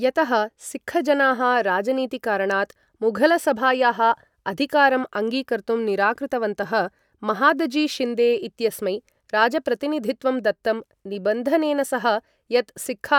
यतः सिक्खजनाः राजनीतिकारणात् मुघलसभायाः अधिकारम् अङ्गीकर्तुं निराकृतवन्तः, महादजी शिन्दे इत्यस्मै राजप्रतिनिधित्वं दत्तं निबन्धनेन सह, यत् सिक्खाः